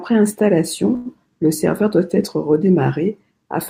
Après installation, le serveur doit être redémarré afin